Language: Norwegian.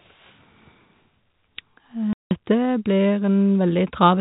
Dette blir en veldig travel